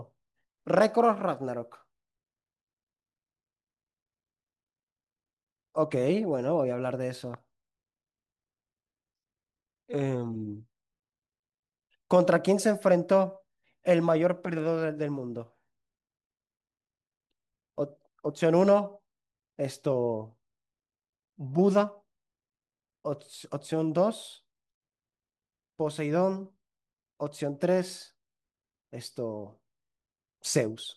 Récord Ragnarok. Ok, bueno, voy a hablar de eso. Em, ¿contra quién se enfrentó el mayor perdedor del del mundo? Op- opción uno, esto, Buda. Op- opción 2, Poseidón. Opción 3, esto, Zeus.